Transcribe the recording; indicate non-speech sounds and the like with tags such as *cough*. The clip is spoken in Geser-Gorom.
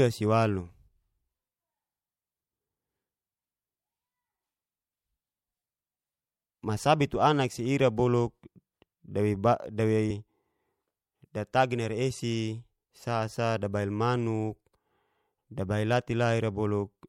iwa si waluk *hesitation* sabi tura anak si ira boluk dawei *hesitation* datagi narei esi sasa dabail manuk dabail la te la ira boluk